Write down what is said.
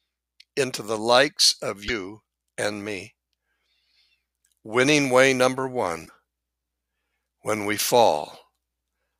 into the likes of you and me. Winning way number one when we fall,